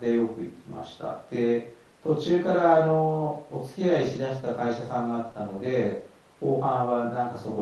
でよく行きました。で、途中からあの、お付き合いしだした会社さんがあったので、後半はなんかそこ